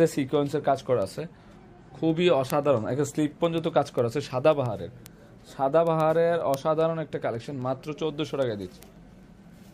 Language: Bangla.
যে সিকোয়েন্সের কাজ করা আছে খুবই অসাধারণ একটা স্লিপ পর্যন্ত কাজ করা আছে সাদা বাহারের সাদা বাহারের অসাধারণ একটা কালেকশন মাত্র চোদ্দোশো টাকা দিচ্ছে